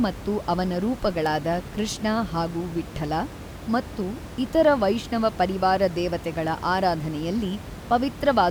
ಮತ್ತು ಅವನ ರೂಪಗಳಾದ ಕೃಷ್ಣ ಹಾಗೂ ವಿಠ್ಠಲ ಮತ್ತು ಇತರ ವೈಷ್ಣವ ಪರಿವಾರ ದೇವತೆಗಳ ಆರಾಧನೆಯಲ್ಲಿ